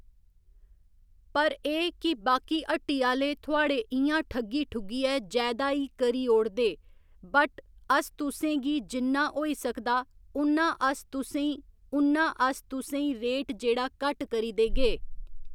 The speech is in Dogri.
पर एह् कि बाकी हट्टी आह्‌ले थुआढ़े इ'यां ठग्गी ठुग्गियै जैदा ई करी ओड़दे बट अस तुसें गी जिन्ना होई सकदा उन्ना अस तुसें ई उन्ना अस तुसें ई रेट जेह्ड़ा घट्ट करी देगे